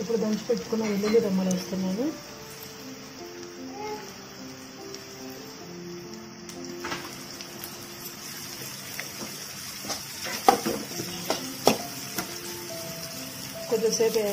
ఇప్పుడు దంచి పెట్టుకున్న వెల్లుల్లి రమ్మలు వేస్తున్నాను కొద్దిసేపు